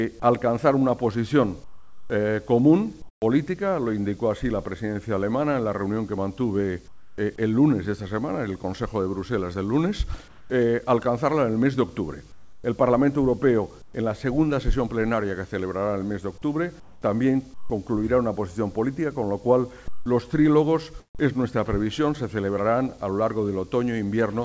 alcanzar una posición eh, común política, lo indicó así la presidencia alemana en la reunión que mantuve eh, el lunes de esta semana, en el Consejo de Bruselas del lunes, eh, alcanzarla en el mes de octubre. El Parlamento Europeo, en la segunda sesión plenaria que celebrará el mes de octubre, también concluirá una posición política, con lo cual los trílogos, es nuestra previsión, se celebrarán a lo largo del otoño e invierno